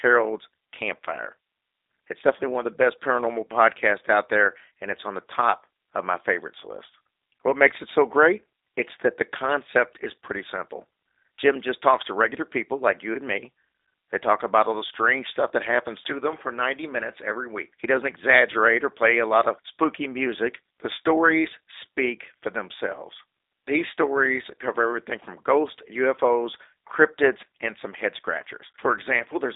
Harold's Campfire. It's definitely one of the best paranormal podcasts out there, and it's on the top of my favorites list. What makes it so great? It's that the concept is pretty simple. Jim just talks to regular people like you and me. They talk about all the strange stuff that happens to them for 90 minutes every week. He doesn't exaggerate or play a lot of spooky music. The stories speak for themselves. These stories cover everything from ghosts, UFOs, cryptids, and some head scratchers. For example, there's